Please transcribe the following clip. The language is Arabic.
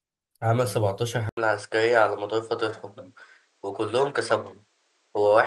عمل 17 حمله عسكريه على مدار فتره حكمه وكلهم كسبهم هو